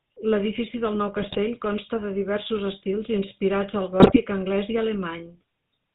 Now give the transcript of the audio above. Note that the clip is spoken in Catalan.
L'edifici del nou castell consta de diversos estils inspirats al gòtic anglès i alemany.